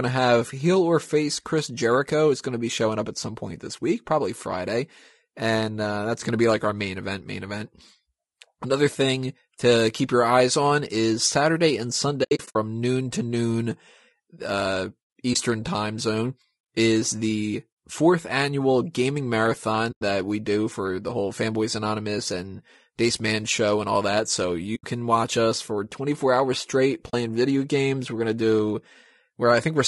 to have heel or face Chris Jericho is going to be showing up at some point this week, probably Friday. And uh, that's going to be like our main event, main event. Another thing to keep your eyes on is Saturday and Sunday from noon to noon uh, Eastern time zone is the fourth annual gaming marathon that we do for the whole Fanboys Anonymous and Dace Man show and all that. So you can watch us for 24 hours straight playing video games. We're going to do where I think we're